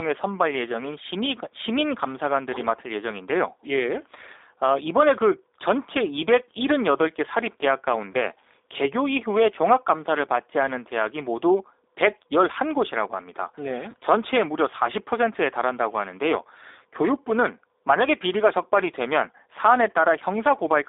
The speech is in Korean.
선발 예정인 시민, 시민감사관들이 맡을 예정인데요. 예. 어, 이번에 그 전체 278개 사립대학 가운데 개교 이후에 종합감사를 받지 않은 대학이 모두 111곳이라고 합니다. 네. 전체의 무려 40%에 달한다고 하는데요. 교육부는 만약에 비리가 적발이 되면 사안에 따라 형사 고발까지